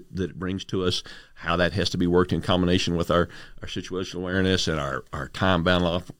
it that it brings to us, how that has to be worked in combination with our, our situational awareness and our, our time bound law,